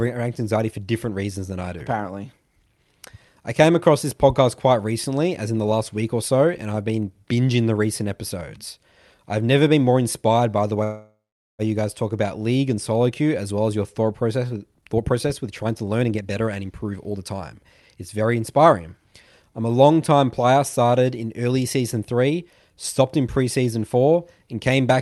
ranked anxiety for different reasons than I do. Apparently, I came across this podcast quite recently, as in the last week or so, and I've been binging the recent episodes. I've never been more inspired by the way you guys talk about league and solo queue, as well as your thought process with, thought process with trying to learn and get better and improve all the time. It's very inspiring. I'm a long time player, started in early season three, stopped in pre season four, and came back